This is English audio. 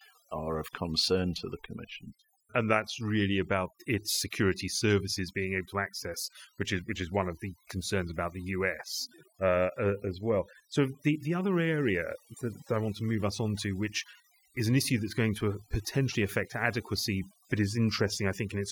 are of concern to the Commission and that's really about its security services being able to access, which is which is one of the concerns about the US mm-hmm. uh, as well. So the the other area that, that I want to move us on to, which is an issue that's going to uh, potentially affect adequacy, but is interesting, I think, in its